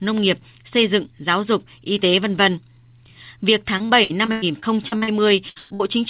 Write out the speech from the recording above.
nông nghiệp, xây dựng, giáo dục, y tế vân vân việc tháng 7 năm 2020, Bộ Chính